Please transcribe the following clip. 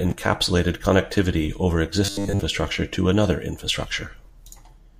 encapsulated connectivity over existing infrastructure to another infrastructure.